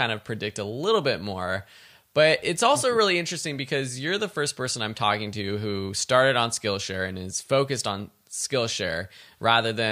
kind of predict a little bit more. But it's also mm-hmm. really interesting because you're the first person I'm talking to who started on Skillshare and is focused on Skillshare rather